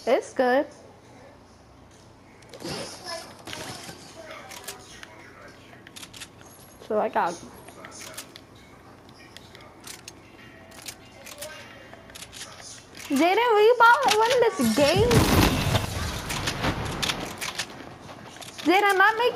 my god. Jaden, will you buy one this game? Jaden, let me